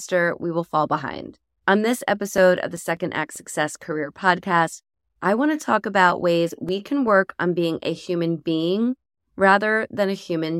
faster, we will fall behind. On this episode of the Second Act Success Career Podcast, I want to talk about ways we can work on being a human being rather than a human